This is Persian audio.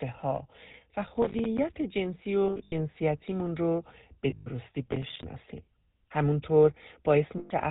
ها و هویت جنسی و جنسیتیمون رو به درستی بشناسیم. همونطور باعث میشه